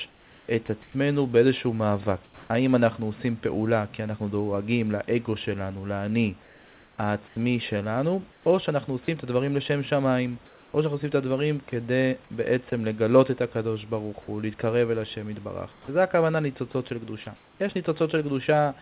את עצמנו באיזשהו מאבק. האם אנחנו עושים פעולה כי אנחנו דואגים לאגו שלנו, לאני העצמי שלנו, או שאנחנו עושים את הדברים לשם שמיים. או שאנחנו עושים את הדברים כדי בעצם לגלות את הקדוש ברוך הוא, להתקרב אל השם יתברך. וזה הכוונה ניצוצות של קדושה. יש ניצוצות של קדושה